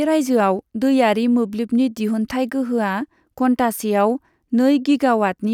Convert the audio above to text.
रायजोआव दैआरि मोब्लिबनि दिहुन्थाय गोहोआ घन्टासेआव नै गीगावाटनि